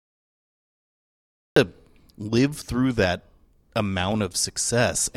to live through that amount of success